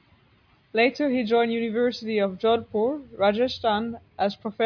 Later he joined University of Jodhpur, Rajasthan as